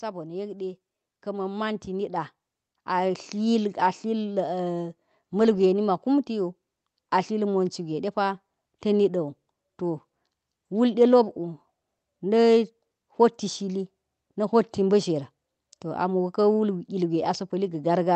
obo na̱ yek ka ma̱n manti nida a t lil ma̱lgwe hima kumti wu a tlil ma̱nci gwe depa ta̱ ni ɗa̱u wul de lop u na̱ hotti shili nv hot mbazle to amo ka wul ilgwe asa̱ pali ga̱ garga